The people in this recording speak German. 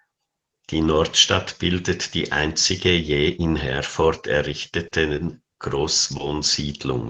Die Nordstadt bildet die einzige je in Herford errichteten Großwohnsiedlung.